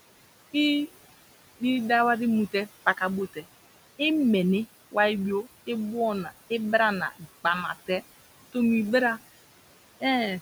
I diri daw a wan mute pata boute meni wari ibio ibio na ibra gbana ke tomi bra eh